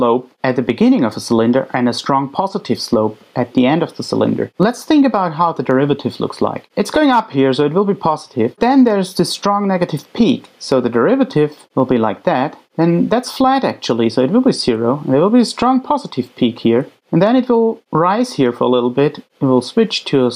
slope at the beginning of a cylinder and a strong positive slope at the end of the cylinder. Let's think about how the derivative looks like. It's going up here, so it will be positive. Then there's this strong negative peak, so the derivative will be like that. And that's flat actually, so it will be zero. And there will be a strong positive peak here. And then it will rise here for a little bit it will switch to a